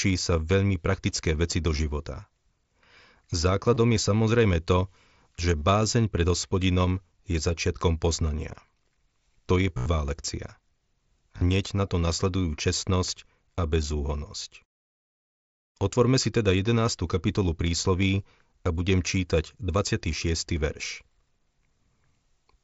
Učí sa veľmi praktické veci do života. Základom je samozrejme to, že bázeň pred hospodinom je začiatkom poznania. To je prvá lekcia. Hneď na to nasledujú čestnosť a bezúhonosť. Otvorme si teda 11. kapitolu prísloví a budem čítať 26. verš.